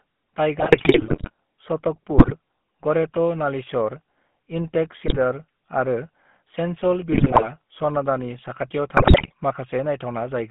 Tiger Hill, Chatakpur, ग'रेट' Nalichaur, Intake Cedar आरो सेंचल बिलोआ स'नाडानि साखाथियाव थानाय माखासे नायथावना जायगा।"